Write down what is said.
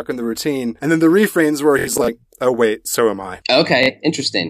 in the routine and then the refrains where he's like oh wait so am i okay interesting